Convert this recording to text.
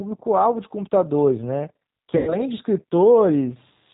público-alvo de computadores, né? Que além de escritores,